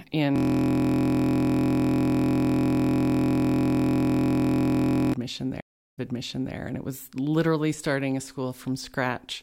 in admission there. And it was literally starting a school from scratch.